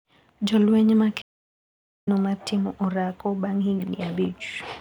Jolweny ma mar timo orako bang` higni abich.